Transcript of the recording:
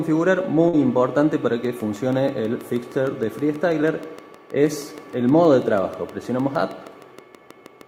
configurar, muy importante para que funcione el fixture de Freestyler, es el modo de trabajo. Presionamos up